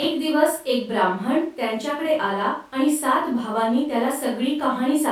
एक दिवस एक ब्राह्मण त्यांच्याकडे आला आणि सात भावांनी त्याला सगळी कहाणी